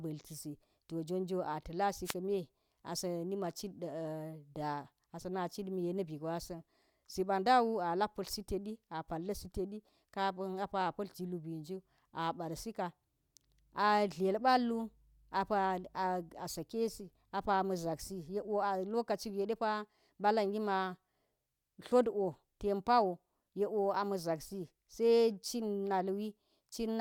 balti ze to jonjo a talasi kame a s ani ma at da s ana cit me na bi gwa sa̱n zeba̱ dawu a la pa̱tlsi te di a palisi tedi kapa̱n apa a pa̱tl ji lubiyu a ba̱ sika a dlel bal wu apa̱ a ssake si, am ma za si apa lokacigwe de pa mbalin yima tlot wo tem pawu yek wo a mma zak sis ai cin nal wi cin